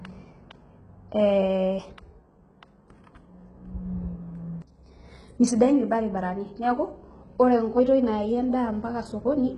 neaku mesidain irbaribarani neaku ore enkoitoi naimieki endaa mpaka osokoni